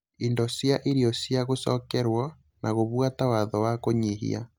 indo cia irio cia gũcokerwo, na gũbuata watho wa kũnyihia